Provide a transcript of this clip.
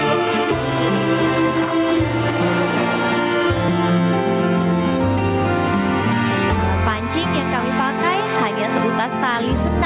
Pancing yang kami pakai hanya sebutas tali senar